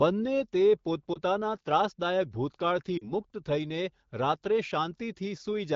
બંને તે પોતપોતાના ત્રાસદાયક ભૂતકાળથી મુક્ત થઈને રાત્રે શાંતિથી સૂઈ